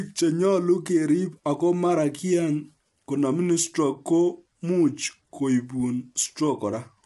che nyolu kerib ako mara kiyan konomin stroke ko much koibun stroke kora